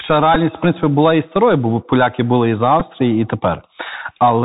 хоча реальність в принципі була і старою, бо поляки були і з Австрії, і тепер.